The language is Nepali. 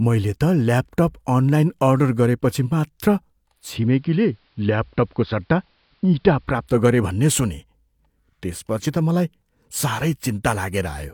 मैले त ल्यापटप अनलाइन अर्डर गरिपछि मात्र छिमेकीले ल्यापटपको सट्टा इँटा प्राप्त गरे भन्ने सुनेँ। त्यसपछि त मलाई साह्रै चिन्ता लागेर आयो।